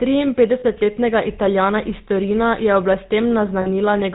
Triinpetdesetletnega Italijana iz Torina je oblastem naznanila